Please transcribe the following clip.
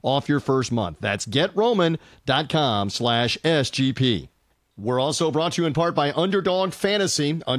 off your first month. That's getroman.com slash SGP. We're also brought to you in part by Underdog Fantasy.